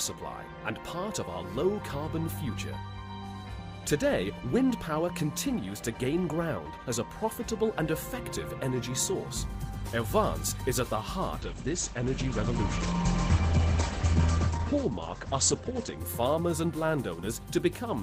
supply and part of our low-carbon future. Today, wind power continues to gain ground as a profitable and effective energy source. Evance is at the heart of this energy revolution. Hallmark are supporting farmers and landowners to become